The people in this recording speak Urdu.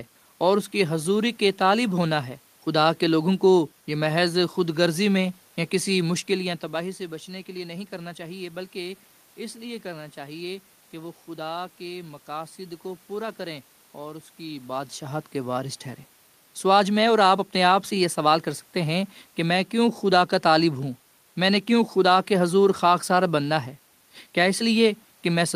اور اس کی حضوری کے طالب ہونا ہے خدا کے لوگوں کو یہ محض خود غرضی میں یا کسی مشکل یا تباہی سے بچنے کے لیے نہیں کرنا چاہیے بلکہ اس لیے کرنا چاہیے کہ وہ خدا کے مقاصد کو پورا کریں اور اس کی بادشاہت کے وارث ٹھہریں سو آج میں اور آپ اپنے آپ سے یہ سوال کر سکتے ہیں کہ میں کیوں خدا کا طالب ہوں میں نے کیوں خدا کے حضور خاک سارا بننا ہے کیا اس لیے کہ میں